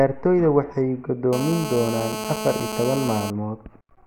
Ciyaartoyda waxay go'doomin doonaan 14 maalmood''.